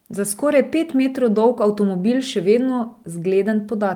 Za skoraj pet metrov dolg avtomobil še vedno zgleden